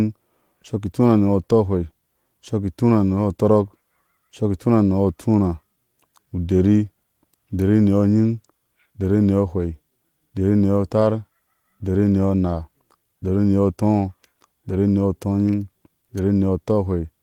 shɔk i u túúráá ni yɔ utɔɔhwei. shɔk i u túúráá ni yɔ utɔrɔk. shɔk i u túúráá ni yɔ utúúráá. u dari. u dari ni yɔ anyiŋ. u dari ni yɔ ahwei. u dari ni yɔ atar. u dari ni yɔ anaa. u dari ni yɔ ató. u dari ni yɔ utóó anyiŋ. u dari ni yɔ. utɔɔahwɛi.